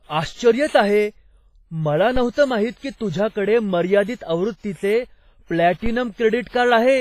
आश्चर्यच आहे! मला नव्हतं माहित की तुझ्याकडे मर्यादित आवृत्तीचे प्लॅटिनम क्रेडिट कार्ड आहे.